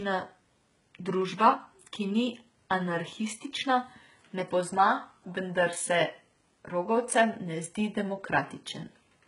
družba, ki ni anarhistična, ne pozna, vendar se rogovcem ne zdi demokratičen.